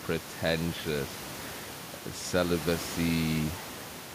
pretentious. Celibacy